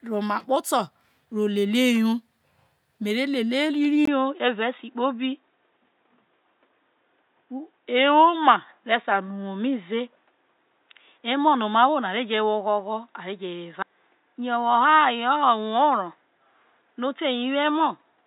ro oma kpoto lelie yo mere lelie yo evao esi kpobi ewome re sa no uwo mi ze emo no ma are je wo oghogho are je wo evawere yo woho aye uwo oro oti ne wo emo